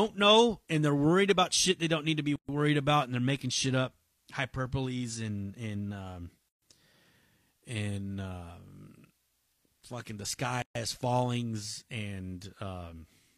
know and they're worried about shit they don't need to be worried about, and they're making shit up, hyperboles and and um, in um, fucking The Sky is Fallings and um,